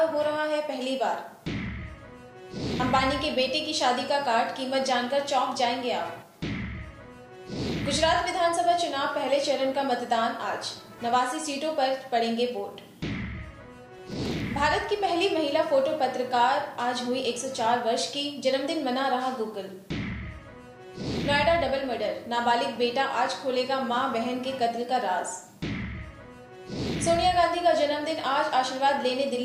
हो रहा है पहली बार अंबानी के बेटे की शादी का कार्ड कीमत जानकर चौंक जाएंगे आप गुजरात विधानसभा चुनाव पहले चरण का मतदान आज नवासी सीटों पर पड़ेंगे वोट भारत की पहली महिला फोटो पत्रकार आज हुई 104 वर्ष की जन्मदिन मना रहा गूगल नोएडा डबल मर्डर नाबालिग बेटा आज खोलेगा मां बहन के कत्ल का राज सोनिया गांधी का जन्मदिन आज आशीर्वाद लेने दिल्ली